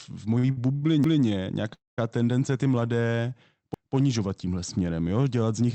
v, v mojí bublině, nějaká tendence ty mladé ponižovat tímhle směrem, jo? dělat z nich